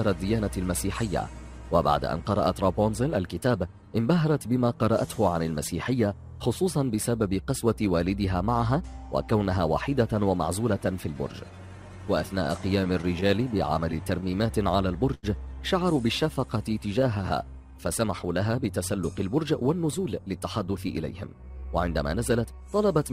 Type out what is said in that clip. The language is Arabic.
الديانة المسيحية وبعد أن قرأت رابونزل الكتاب انبهرت بما قرأته عن المسيحية خصوصا بسبب قسوة والدها معها وكونها وحيدة ومعزولة في البرج وأثناء قيام الرجال بعمل ترميمات على البرج شعروا بالشفقة تجاهها فسمحوا لها بتسلق البرج والنزول للتحدث إليهم وعندما نزلت طلبت